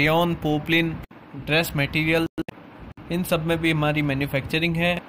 rain poplin dress material इन सब में भी हमारी मैन्युफैक्चरिंग है